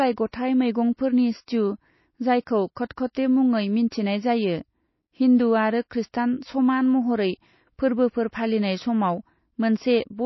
गथाय मैगंफोरनि स्ट्यु, जायखौ खटखटे मुङै मिन्थिनाय जायो, हिन्दु आरो खृष्टान समान महरै फोर्बोफोर फालिनाय समाव मोनसे